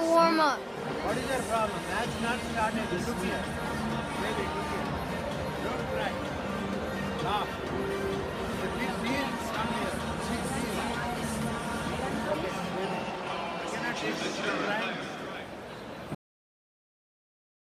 warm up. What is your problem? Match not started. Look here. look here. Don't cry. This